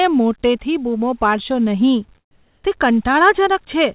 મોટેથી બૂમો પાડશો નહીં, તે કંટાળાજનક છે.